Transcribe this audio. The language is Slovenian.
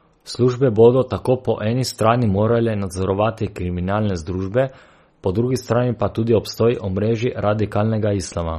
Službe bodo tako po eni strani morale nadzorovati kriminalne združbe, po drugi strani pa tudi obstoj omrežij radikalnega islama.